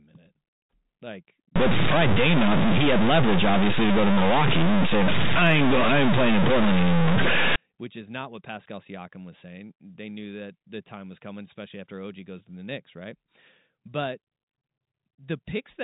minute, like what? Pride Dame out, and he had leverage obviously to go to Milwaukee and saying, I ain't going, I ain't playing in Portland anymore. Which is not what Pascal Siakam was saying. They knew that the time was coming, especially after OG goes to the Knicks, right? But the picks